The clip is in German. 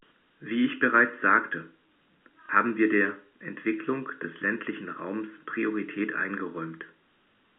Wie ich bereits sagte, haben wir der Entwicklung des ländlichen Raums Priorität eingeräumt.